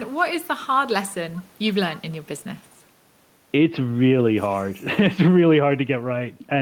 And what is the hard lesson you've learned in your business? It's really hard. it's really hard to get right, and